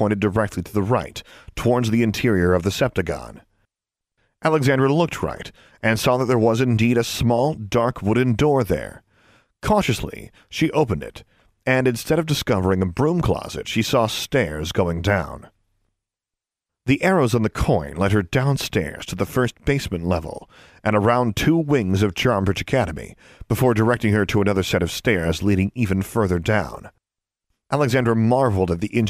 pointed directly to the right, towards the interior of the Septagon. Alexandra looked right and saw that there was indeed a small, dark wooden door there. Cautiously, she opened it, and instead of discovering a broom closet, she saw stairs going down. The arrows on the coin led her downstairs to the first basement level and around two wings of Charmbridge Academy before directing her to another set of stairs leading even further down. Alexandra marveled at the